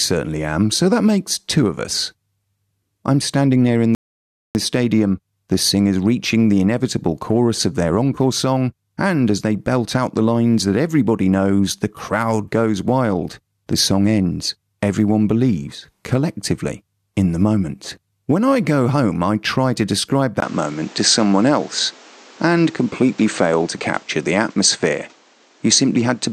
certainly am, so that makes two of us. I'm standing there in the stadium, the singers reaching the inevitable chorus of their encore song, and as they belt out the lines that everybody knows, the crowd goes wild. The song ends. Everyone believes, collectively, in the moment. When I go home, I try to describe that moment to someone else and completely fail to capture the atmosphere. You simply had to